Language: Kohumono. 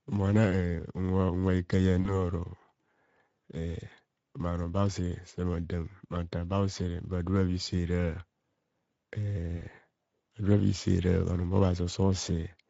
mona ehm unwe ekaha iyane oro ehh bhano bausare bhadam bhata bausere adobhavise raa eeh ado bhavi sera bhanor ba obhazi oso sẹ